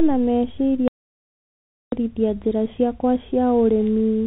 na meciria kũagĩrithia njĩra ciakwa cia ũrĩmi.